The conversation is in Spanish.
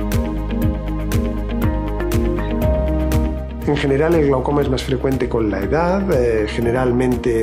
En general el glaucoma es más frecuente con la edad, eh, generalmente